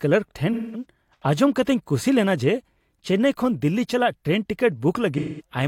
clerk ᱴᱷᱮᱱ ᱟᱸᱡᱚᱢ ᱠᱟᱛᱮᱧ ᱠᱩᱥᱤ ᱞᱮᱱᱟ ᱡᱮ ᱪᱮᱱᱱᱟᱭ ᱠᱷᱚᱱ ᱫᱤᱞᱞᱤ ᱪᱟᱞᱟᱜ ᱴᱨᱮᱱ ᱴᱤᱠᱤᱴ ᱵᱩᱠ ᱞᱟᱹᱜᱤᱫ